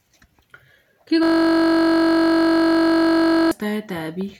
kabarastaet ap bik